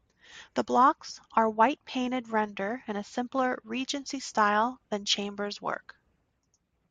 The blocks are white painted render in a simpler Regency style than Chambers' work.